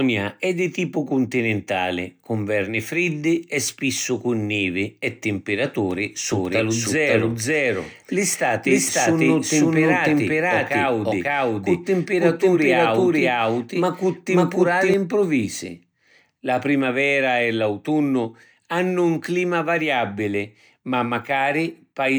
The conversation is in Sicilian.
è di tipu cuntinintali, cu nverni friddi e spissu cu nivi e timpiraturi sutta lu zeru. Li stati sunnu timpirati o caudi cu timpiraturi auti ma cu timpurali mpruvisi. La primavera e l’autunnu hannu ‘n clima variabili ma macari